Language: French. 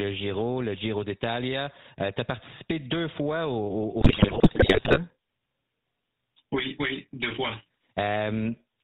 Giro, le Giro d'Italia. tu as participé deux fois au, Giro, c'est bien ça? Oui, oui, deux fois.